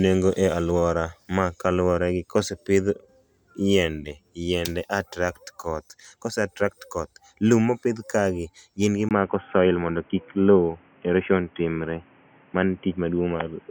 nengo e a luora ma kaluwore gi kose pidh yiende yiende attract koth kose attract koth ,lum mopidh kae gi gin gimako soil mondo gik lo erosion otimre mano e tich maduong magi